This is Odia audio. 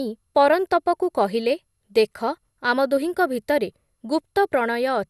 ପରନ୍ତପକୁ କହିଲେ, ଦେଖ, ଆମ ଦୁହିଁଙ୍କ ଭିତରେ ଗୁପ୍ତପ୍ରଣୟ